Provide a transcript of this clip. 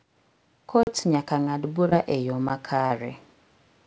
Kot nyaka ng'ad bura e yo makare.